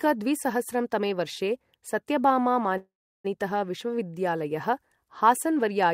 द्विसहस्रं तमे वर्षे, सत्यबामा मानितः विश्वविद्यालयः हासन् वर्याय